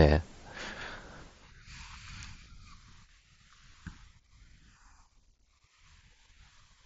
ね。